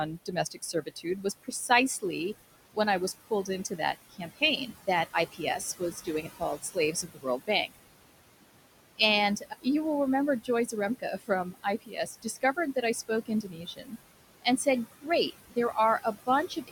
domestic servitude was precisely when I was pulled into that campaign that IPS was doing called Slaves of the World Bank. And uh, you will remember Joy Zarembka from IPS discovered that I spoke Indonesian and said, Great, there are a bunch of